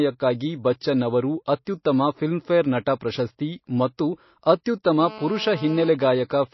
ಅಭಿನಯಕ್ಕಾಗಿ ಬಚ್ಚನ್ ಅವರು ಅತ್ಯುತ್ತಮ ಫಿಲ್ಮ್ಫೇರ್ ನಟ ಪ್ರಶಸ್ತಿ ಮತ್ತು ಅತ್ಯುತ್ತಮ ಪುರುಷ ಹಿನ್ನೆಲೆ ಗಾಯಕ